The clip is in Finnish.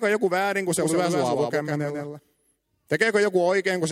joku väärin, kun se lyö sua avokämmenellä? Tekeekö joku oikein, kun se